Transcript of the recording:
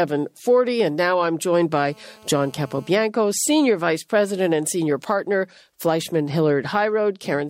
4740. And now I'm joined by John Capobianco, Senior Vice President and Senior Partner, Fleishman Hillard High Road, Karen